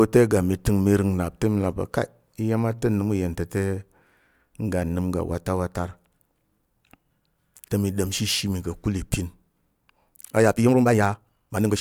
te mi ga mi rəng nnap te mi là pa̱ iya̱m a ta̱ n nəm ûyen ta̱ te n ngga n nəm ga watar watar. Te mi ɗa̱mshi ishi mi ka̱kul ipin a ya pa̱ iro mɓa nya mma nəm ka̱she